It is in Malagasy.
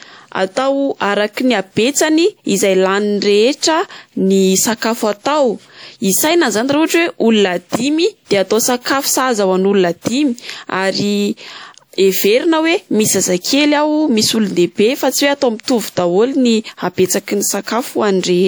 atao araky ny abetsany izay lanin'ny rehetra ny sakafo atao, isaina zany raha ohatra oe olona dimy de atao sakafo sahaza ho an'ny olona dimy ary heverina oe misy zazakely ao misy olon-ndehibe fa tsy oe atao mitovy daholy ny abetsaky ny sakafo ho an'ny